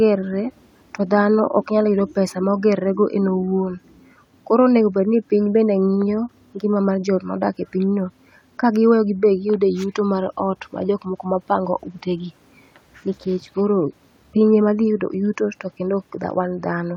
ger re to dhano ok nyal yudo pesa moger rego en owuon. Koro onego obed ni piny bende ng'iyo ngima mar jok modak e piny no, ka giweyo gin bende giyude yuto mar ot mag jok moko mopango utegi nikech koro, piny ema dhi yudo yuto to ok wang' dhano,